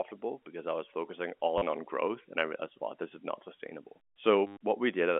profitable because I was focusing all in on growth. And I realized, wow, this is not sustainable. So what we did at